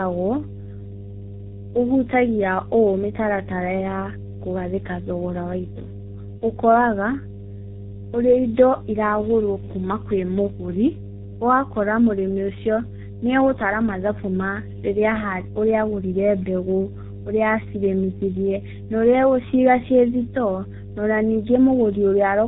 igũragwo, ũhutagia ũũ mĩtaratara ya kũgathĩka thogora wa indo. Ũkoraga ũrĩa indo iragũrwo kuuma kwĩ mũgũri, ũgakora mũrĩmi ũcio nĩegũtara mathabu ma ũrĩa agũrire mbegũ, ũrĩa acirĩmithirie, no ũrĩa agũciga ciĩ thitoo, no na ningĩ mũgũri ũrĩa aroka